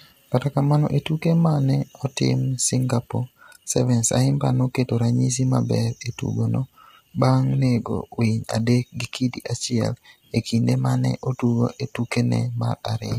Kata kamano e tuke ma ne otim Singapore Sevens Ayimba noketo ranyisi maber e tugono bang' nego winy adek gi kidi achiel e kinde ma ne otugo e tukene mar ariyo.